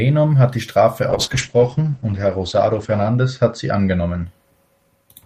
Plenum hat die Strafe ausgesprochen, und Herr Rosado Fernandes hat sie angenommen.